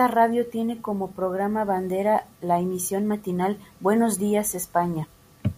radio tiene como programa bandera la emisión matinal "Buenos días, España".